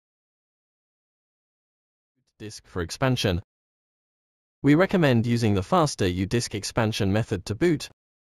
users needs to manually set an external boot disk for expansion. We recommend using the faster U disk expansion method to boot,